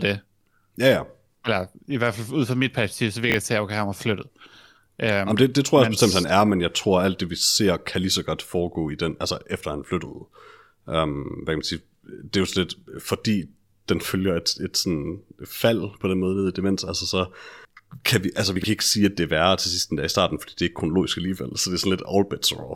det. Ja, ja. Eller i hvert fald ud fra mit perspektiv, så virker det til, at okay, han var flyttet. Um, Jamen, det, det tror jeg men... bestemt, han er, men jeg tror, alt det, vi ser, kan lige så godt foregå i den, altså efter han flyttede. Um, øhm, hvad kan man sige? Det er jo lidt, fordi den følger et, et sådan fald på den måde ved demens, altså så kan vi, altså vi kan ikke sige, at det er værre til sidst, end i starten, fordi det er ikke kronologisk alligevel, så det er sådan lidt all bets are off.